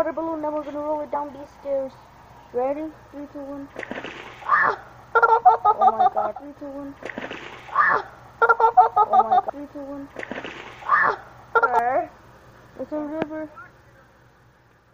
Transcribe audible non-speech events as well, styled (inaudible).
balloon Now we're gonna roll it down these stairs. Ready? Three, two, one. (laughs) oh my god. Three, two, one. oh my god. Three, two, one. it's a river.